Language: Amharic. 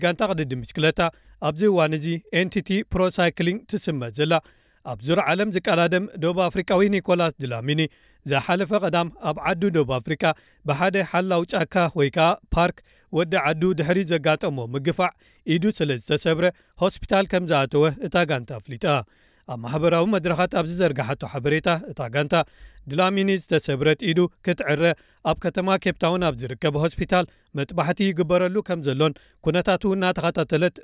ጋንታ ቅድዲ ምሽክለታ ኣብዚ እዋን እዚ ኤንቲቲ ፕሮሳይክሊንግ ትስመ ዘላ ኣብ ዙር ዓለም ዝቀዳደም ደቡብ ኣፍሪቃዊ ኒኮላስ ድላሚኒ ዘሓለፈ ቀዳም ኣብ ዓዱ ደቡብ ኣፍሪካ ብሓደ ሓላው ጫካ ወይ ከዓ ፓርክ ወዲ ዓዱ ድሕሪ ዘጋጠሞ ምግፋዕ ኢዱ ስለ ዝተሰብረ ሆስፒታል ከም ዝኣተወ እታ ጋንታ ኣፍሊጣ ኣብ ማሕበራዊ መድረካት ኣብዝዘርግሐቶ ሓበሬታ እታ ጋንታ ድላሚኒ ዝተሰብረት ኢዱ ክትዕረ ኣብ ከተማ ኬፕታውን ኣብ ዝርከብ ሆስፒታል መጥባሕቲ ይግበረሉ ከም ዘሎን ኩነታት እናተኸታተለት